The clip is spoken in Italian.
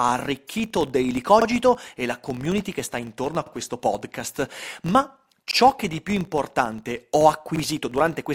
ha arricchito Daily Cogito e la community che sta intorno a questo podcast. Ma Ciò che di più importante ho acquisito durante queste